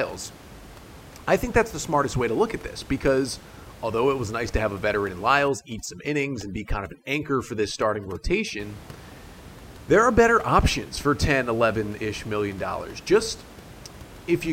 Lyles, I think that's the smartest way to look at this because although it was nice to have a veteran in Lyles eat some innings and be kind of an anchor for this starting rotation, there are better options for 10, 11 ish million dollars. Just if you